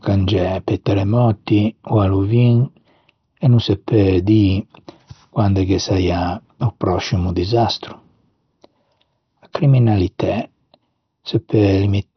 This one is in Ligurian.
cangiæ pe terremotti ò alluvioin e no se peu dî quande ghe saià o pròscimo disastro. A criminalitæ se peu limitâ